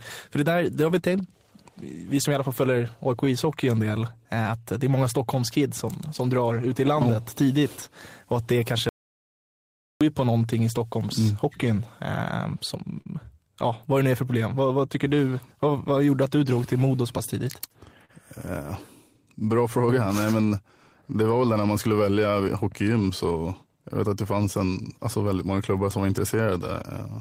För det där, det har vi tänkt vi som i alla fall följer AIK ishockey en del, är att det är många Stockholmskids som, som drar ut i landet tidigt. Och att det kanske, ju på någonting i Stockholmshockeyn mm. som ja, vad det nu är för problem. Vad, vad tycker du, vad, vad, gjorde att du drog till Modo så pass tidigt? Eh, bra fråga. Nej, men det var väl när man skulle välja hockeygym så jag vet att det fanns en, alltså väldigt många klubbar som var intresserade. Eh,